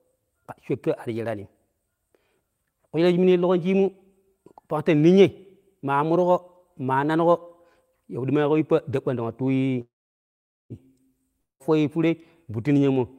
shikko ar sheraanim. Kushira shi minu illiƙon shimu bangta minyai maa murƙo, maa nanƙo yapiɗi maa yiiƙo yiipa daɓɓa ndang wattu oppo furei rifuttu ninyanmo.